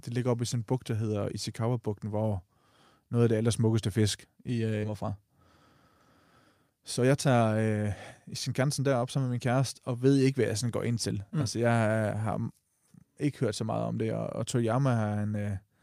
det ligger op i sådan en bugt, der hedder Ishikawa-bugten, hvor noget af det allersmukkeste fisk i, øh, kommer fra. Så jeg tager øh, Shinkansen derop sammen med min kæreste, og ved ikke, hvad jeg sådan går ind til. Mm. Altså, jeg har, øh, har ikke hørt så meget om det, og, og Toyama har en... Øh,